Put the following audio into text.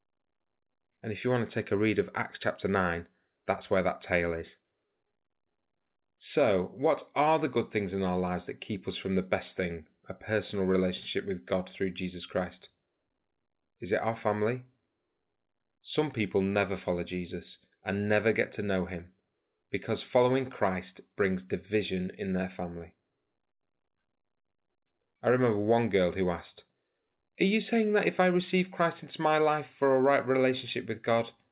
And if you want to take a read of Acts chapter 9, that's where that tale is. So, what are the good things in our lives that keep us from the best thing, a personal relationship with God through Jesus Christ? Is it our family? Some people never follow Jesus and never get to know him because following Christ brings division in their family. I remember one girl who asked, Are you saying that if I receive Christ into my life for a right relationship with God,